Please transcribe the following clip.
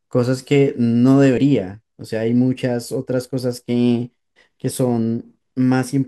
cosas que no debería. O sea, hay muchas otras cosas que, que son más